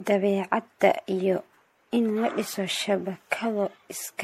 dabeecadda iyo in la dhiso shabakado